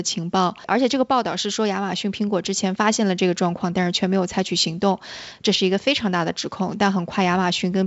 情报，而且这个报道是说亚马逊、苹果之前发现了这个状况，但是却没有采取行动，这是一个非常大的指控。但很快，亚马逊跟